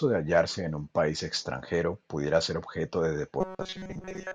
de hallarse en un país extranjero pudiera ser objeto de deportación inmediata.